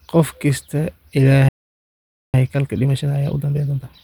Qof kistaa illahey kalke dimasha aya udanbentodh.